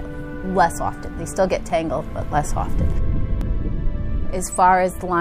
it less often. They still get tangled, but less often. As far as the lines